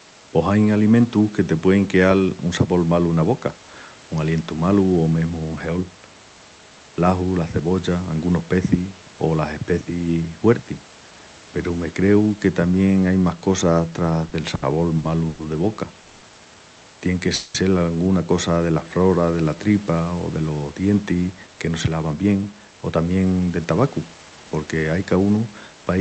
Pos ain alimentus que te puein queal un sabol malu ena boca, un alientu malu o mesmu un heol. L'aju, la cebolla, angunus pecis o las especiis huertis. Peru me creu que tamién ain más cosas tras del sabol malu de boca. Tien que sel anguna cosa dela frora dela tripa o delos dientis que no se lavan bien, o tamién del tabacu, porque ai caúnu